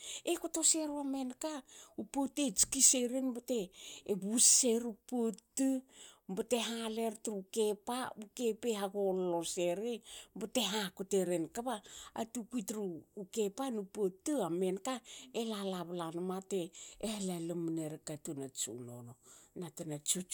ekto seru menka u pot tu e tski seren bte e bus se re pot tu bte halere tru kepa u kepa hagol lo sere bte hakote ren kba a tukkui tru kepa nu pot tu a menka e lala bla nama te halalum nera katun a tsunono na tna tsutsu